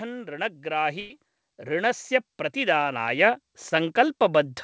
ऋणग्राही ऋणस्य प्रतिदानाय सङ्कल्पबद्धः